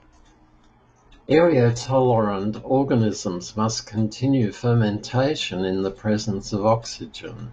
Aerotolerant organisms must continue fermentation in the presence of oxygen.